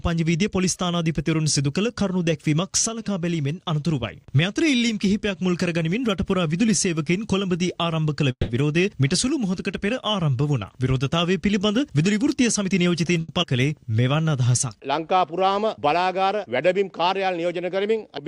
කොම්පඤ්ඤ වීදිය police ස්ථානාධිපතිවරුන් සිදු කළ කරුණු දැක්වීමක් සලකා බැලීමෙන් අනතුරුවයි. මේ අතර ඉල්ලීම් කිහිපයක් මුල් කරගනිමින් රටපුරා විදුලි සේවකයින් කොළඹදී ආරම්භ කළ විරෝධය මිට සුළු මොහොතකට පෙර ආරම්භ වුණා. වුණ විරෝධතාවය පිළිබඳ විදුලි වෘතිය සමිති නියෝජිතයින් පල කළේ මෙවන් අදහසක්. ලංකා පුරාම බලාගාර වැඩබිම් කාර්යාල නියෝජන කරමින්